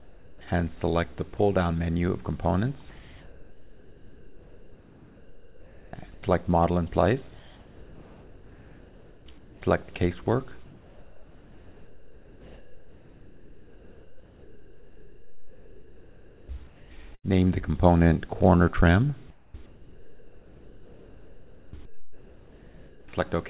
and select the pull-down menu of Components. select model in place, select casework, name the component corner trim, select